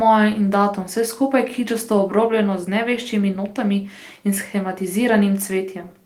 moja in datum, vse skupaj kičasto obrobljeno z neveščimi notami in shematiziranim cvetjem.